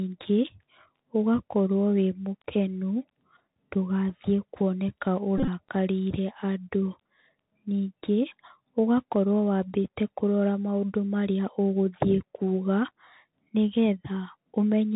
ningĩ, ũgakorwo wĩ mũkenu, ndũgathiĩ kuoneka ũrakarĩire andũ. Ningĩ, ũgakorwo wambĩte kũrora maũndũ marĩa ũgũthiĩ kuuga, nĩgetha ũmenye